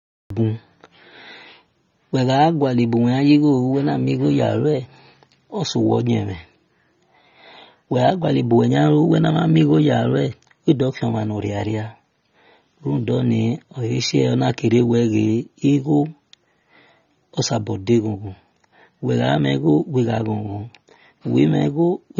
obun wel gha guale bu wel yan yi sho yalu wel na mi gho yolu oshiu wo yemhen wel gha mhe bu wel yanlu wel mhana mi gho yalue wil do khio mhan nor ria ria oni wel na do kere wel gha mhen gho wil khon mhan nor ghon ghon wil na mhen gho